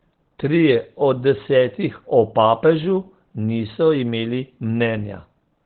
Trije od desetih o papežu niso imeli mnenja.